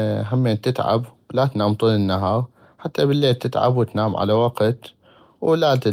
همين تتعب لا تنام طول النهاغ حتى بليل تتعب وتنام على وقت ولا